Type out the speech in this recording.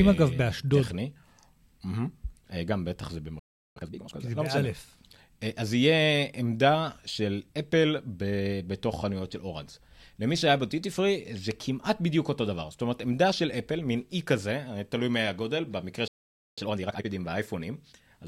מתחילים, אה, אגב, באשדוד. אה, גם בטח זה במרכז ביג או משהו כזה. זה לא באלף. אה, אז יהיה עמדה של אפל בתוך חנויות של אורנס. למי שהיה בטיטי פרי זה כמעט בדיוק אותו דבר זאת אומרת עמדה של אפל מין אי כזה אה, תלוי מה הגודל במקרה של אורן זה יהיה רק אייפדים ואייפונים אז